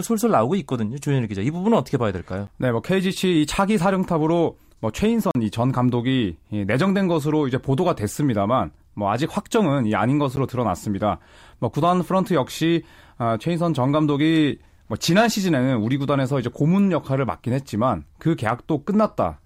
솔솔 나오고 있거든요. 조현일 기자. 이 부분은 어떻게 봐야 될까요? 네, 뭐 KGC 이 차기 사령탑으로 뭐 최인선 이 전 감독이 내정된 것으로 이제 보도가 됐습니다만 뭐 아직 확정은 아닌 것으로 드러났습니다. 뭐 구단 프런트 역시 아, 최인선 전 감독이 뭐 지난 시즌에는 우리 구단에서 이제 고문 역할을 맡긴 했지만 그 계약도 끝났다.